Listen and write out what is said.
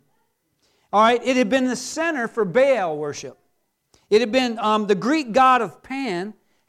All right, it had been the center for Baal worship. It had been um, the Greek god of Pan